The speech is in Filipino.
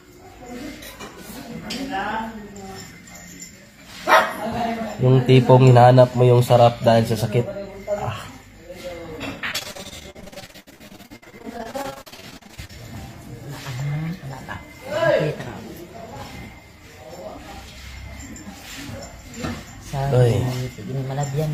yung tipong hinahanap mo yung sarap dahil sa sakit.